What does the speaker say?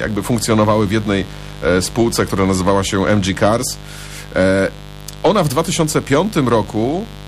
jakby funkcjonowały w jednej e, spółce, która nazywała się MG Cars. E, ona w 2005 roku